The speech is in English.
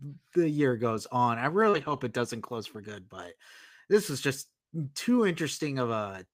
the year goes on. I really hope it doesn't close for good, but this is just too interesting of a,